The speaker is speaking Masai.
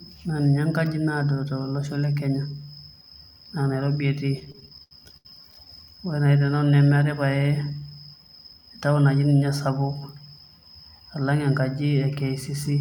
naa ninye enkaji naado tolosho Le Kenya naa Nairobi etii ore nai Tenanu nemetae pae town naji ninye esapuk alang enkaji KICC